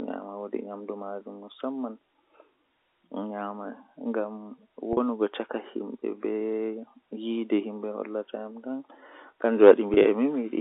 ma haa